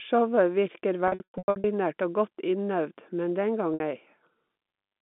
Showet virker velkoordinert og godt innøvd, men den gang ei.